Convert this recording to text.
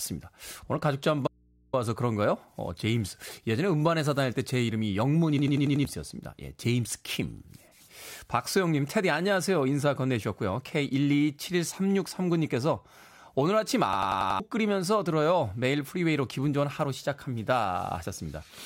하셨습니다. 오늘 가죽 잠바를 와서 그런가요? 어, 제임스. 예전에 음반회사 다닐 때 제 이름이, 영문 제임스였습니다. 예, 제임스 킴. 네. 박소영님, 테디 안녕하세요. 인사 건네주셨고요. K1271363구님께서 오늘 아침 아홉국 끓이면서 들어요. 매일 프리웨이로 기분 좋은 하루 시작합니다. 하셨습니다.